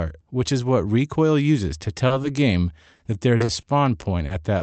which is what Rekoil uses to tell the game that there's a spawn point at that